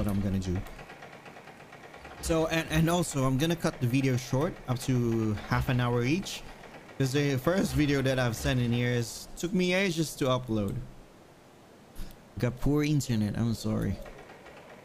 I'm gonna do so and, and also I'm gonna cut the video short up to half an hour each because the first video that I've sent in here is took me ages to upload got poor internet I'm sorry